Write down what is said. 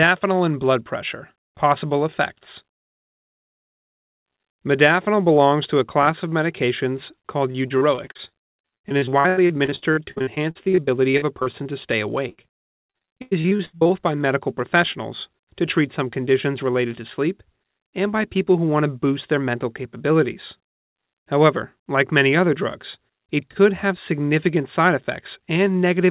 Modafinil and blood pressure possible effects. Modafinil belongs to a class of medications called eugeroics and is widely administered to enhance the ability of a person to stay awake. It is used both by medical professionals to treat some conditions related to sleep and by people who want to boost their mental capabilities. However, like many other drugs, it could have significant side effects and negatively